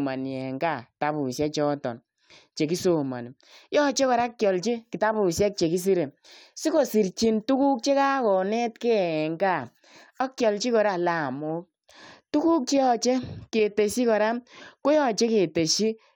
en kaa kitabusiek choton chekisomoni. Yoche kora kiolji kitabusiek chekisire sikosirchn tuguk chekakonetkei en gaa ak kiolji kora kilomok. Tuguk cheyoche ketesyi kora koyoche ketesyi